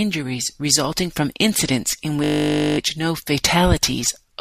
injuries resulting from incidents in which no fatalities